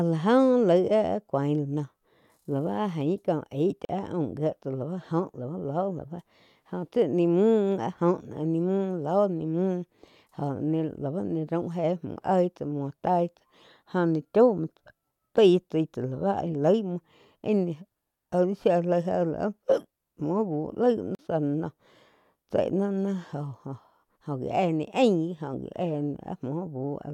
la joh áh cuain la noh lau ain cha ain aum gie tsá laú jóh lau lóh óh tsi ni muh áh áh ni múh lú ni múh jo la ba ni raum jéh múh oig tsá muo tai tsá joh chaum muo pei tsai tsá lá báh loig gi íh ni jo ni shia la laig éh muo bu laig ni zá la noh tsei ná-ná jo-jo óh gi éh ni ain éh áh muo búh